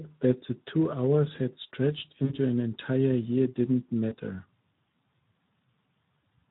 that the two hours had stretched into an entire year didn't matter.